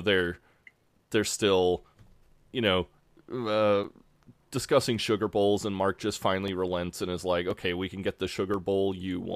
they're they're still you know. Uh, discussing sugar bowls and Mark just finally relents and is like, "Okay, we can get the sugar bowl you